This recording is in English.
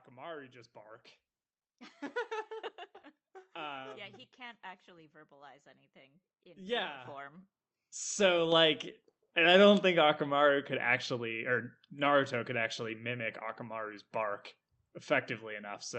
Akamari just bark? um, yeah, he can't actually verbalize anything in yeah. form. So like and I don't think Akamaru could actually or Naruto could actually mimic Akamaru's bark effectively enough,